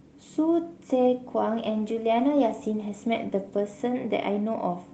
Hsu Tse Kwang and Juliana Yasin has met this person that I know of